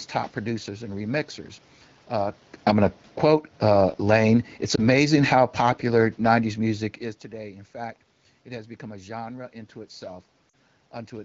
top producers and remixers. Uh, I'm going to quote uh, Lane, it's amazing how popular 90s music is today. In fact, it has become a genre into itself, unto